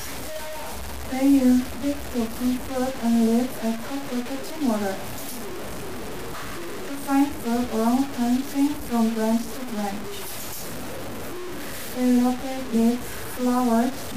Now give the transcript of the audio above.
They use sticks to to find food orangutan swing from branch to branch. They love to eat leaves, flowers,